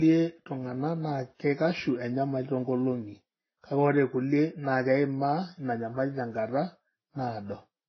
tungana na keikashu enyamali tongolongi, kake ore kulie na keima ina nyamali tenkata nadoo.